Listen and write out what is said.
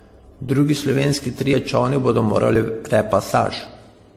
Drugi slovenski trije čolni bodo morali v repasaž.